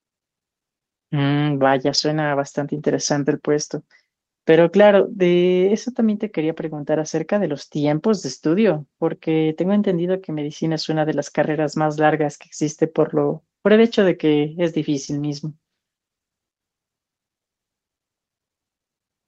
Mm, vaya, suena bastante interesante el puesto. Pero claro, de eso también te quería preguntar acerca de los tiempos de estudio, porque tengo entendido que medicina es una de las carreras más largas que existe por lo, por el hecho de que es difícil mismo.